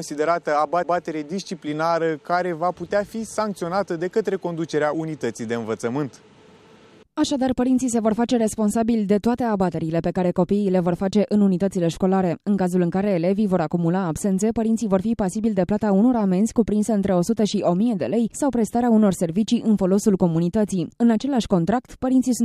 considerată abatere disciplinară care va putea fi sancționată de către conducerea unității de învățământ. Așadar, părinții se vor face responsabili de toate abaterile pe care copiii le vor face în unitățile școlare. În cazul în care elevii vor acumula absențe, părinții vor fi pasibili de plata unor amenzi cuprinse între 100 și 1000 de lei sau prestarea unor servicii în folosul comunității. În același contract, părinții sunt